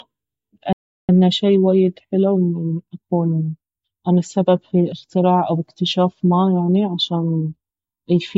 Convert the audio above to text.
لانه شي وايد حلو اني أكون انا السبب في اختراع او اكتشاف ما يعني عشان يفيد